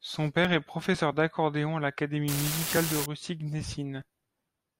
Son père est professeur d'accordéon à l’Académie musicale de Russie Gnessine.